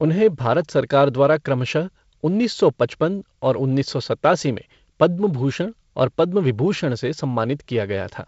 उन्हें भारत सरकार द्वारा क्रमशः उन्नीस सौ पचपन और उन्नीस सौ सत्तासी में पद्म भूषण और पद्म विभूषण से सम्मानित किया गया था।